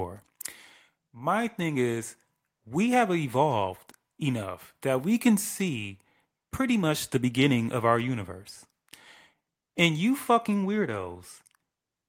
war. My thing is, we have evolved enough that we can see pretty much the beginning of our universe. And you fucking weirdos